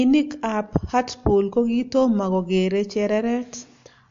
ap Hartlepool kokitoma kokeree chereret